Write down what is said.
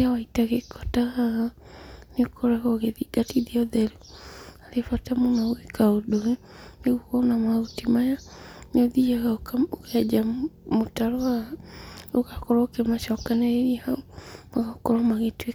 waita gĩko ta haha nĩ ũkoragwo ũgĩthingatithia ũtheru. Harĩ bata mũno gũĩka ũndũ ũyũ nĩguo ona mahuti maya nĩ ũthiaga ũkenja mũtaro haha ũgakorwo ũkĩmacokanĩrĩria hau, magakorwo magĩtuĩka